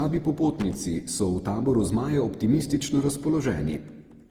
slabi popotnici so v taboru zmajev optimistično razpoloženi.